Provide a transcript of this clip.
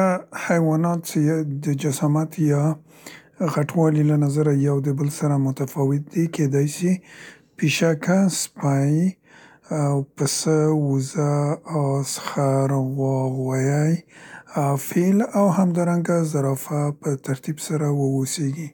حیوانات څې یا د جسامت یا غټوالي له نظره یو د بل سره متفاوت دي کیدای شي پيشکه، سپی او پسه، وزه، اس خر او غوا او غوايی، ا فیل او همدارنګه زرافه په ترتیب سره واوسیګي.